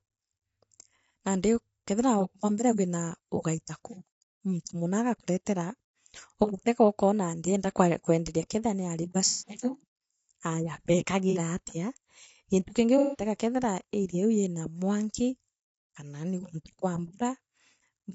Nandeu kethira bambira wina ugaita kuu muntu mu na agakaretera ugatega ukoona ndienda kwa kwenderia keethira ni ari baa sukuru ayaa beekagira atia gintu kingi tega kethira area iu ina mwanki kara ii guntu kwa mbura buu